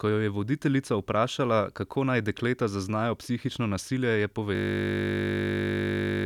Ko jo je voditeljica vprašala, kako naj dekleta zaznajo psihično nasilje, je povedala: